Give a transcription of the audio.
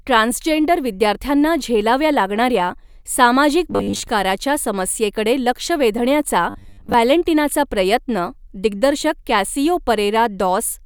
transgender विद्यार्थ्यांना झेलाव्या लागणाऱ्या सामाजिक बहिष्काराच्या समस्येकडे लक्ष वेधण्याचा व्हॅलेंटिनाचा प्रयत्नः दिग्दर्शक कॅसियो परेरा दॉस